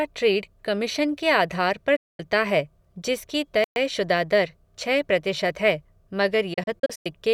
trade commission के आधार पर चलता है, जिसकी तयशुदा दर, छह प्रतिशत है, मगर यह तो सिक्के